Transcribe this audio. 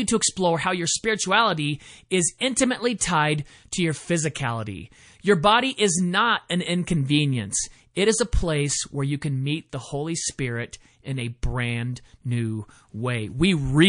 to explore how your spirituality is intimately tied to your physicality. Your body is not an inconvenience. It is a place where you can meet the Holy Spirit in a brand new way. We really